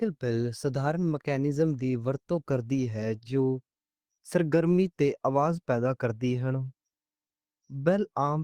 بیل سادہ میکانزم دی ورتوں کردی ہے۔ جو سرگرمی تے آواز پیدا کردی ہے۔ بیل عام